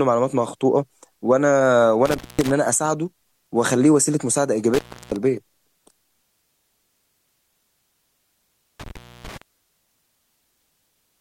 معلومات مخطوطه وانا وانا انا اساعده واخليه وسيله مساعده ايجابيه سلبيه